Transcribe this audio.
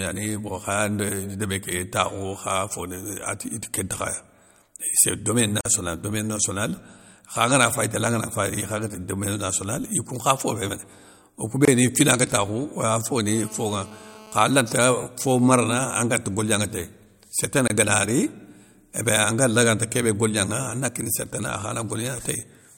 gnani, bo khayande débé ké takhou, khaya foni, ati iti kén ntakhaya, sé domaine nationale, domaine nationale kha angana fay tél angana fay ikha gati domaine nationale, ikoun nkha fofé méné, okou béni i fina ga takhou, oya foni fonŋa. kha alanta fo marna anganta golignanŋa téy, sértana gana ri, ébéinn anga laganta kébé golignanŋa ana kini sér tana akhana goligna téy.